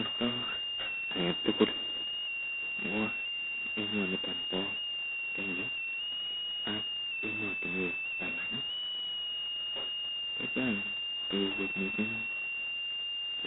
kamasto agetugul en memonito ba Kenya ih , kochang tuguk missing